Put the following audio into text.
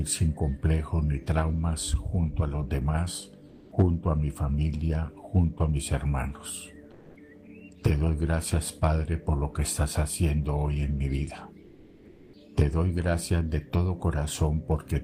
sin complejos ni traumas junto a los demás, junto a mi familia, junto a mis hermanos. Te doy gracias Padre por lo que estás haciendo hoy en mi vida. Te doy gracias de todo corazón porque